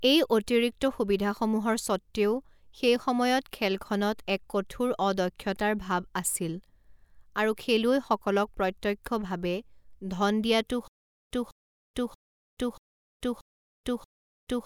এই অতিৰিক্ত সুবিধাসমূহৰ স্বত্ত্বেও সেই সময়ত খেলখনত এক কঠোৰ অদক্ষতাৰ ভাৱ আছিল আৰু খেলুৱৈসকলক প্ৰত্যক্ষভাৱে ধন দিয়াটো